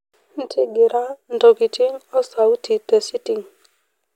ntigira ntokitin osauti tesiting